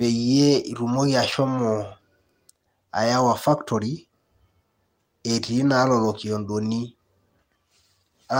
peyie itumoki ashomo ayawa factory etii lolo kiondoni